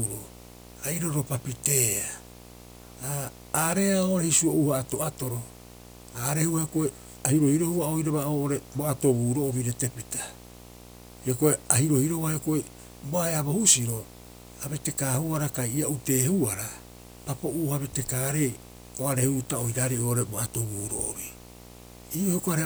a iroropa piteea. Aa, areea oo'ore hisu'o'uuha ato'atoro, a arehua hioko'i, a hirohirohua oiraba oo'ore bo atobuuro'obi retepita, hioko'i a hirohirohua hioko'i bo ahe'a bo husiro a betekaahuara kai ia uteehuara papo'uuha betekaarei o arehuuba oiraarei oo'ore bo atobuuro'obi. Ii'oo hioko'i areha